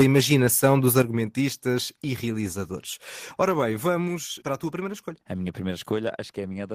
imaginação dos argumentistas e realizadores. Ora bem, vamos para a tua primeira escolha. A minha primeira escolha, acho que é a minha